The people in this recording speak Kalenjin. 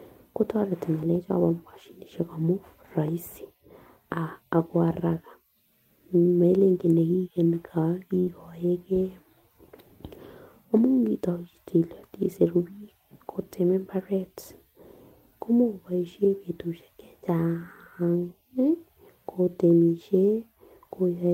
kotoreti ngalek chombo moshinishek amun roisi ah ako haraka melen kole kigeni chon kikoegee amun niton iit ile kesir bik kotem imbaret komuch koboishen betushek chechangi kotemishe koyoe